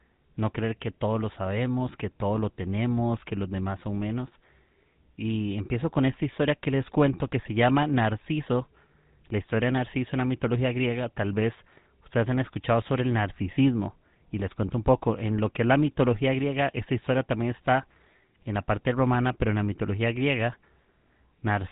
no creer que todo lo sabemos, que todo lo tenemos, que los demás son menos. Y empiezo con esta historia que les cuento que se llama Narciso. La historia de Narciso en la mitología griega, tal vez ustedes han escuchado sobre el narcisismo. Y les cuento un poco, en lo que es la mitología griega, esta historia también está en la parte romana, pero en la mitología griega,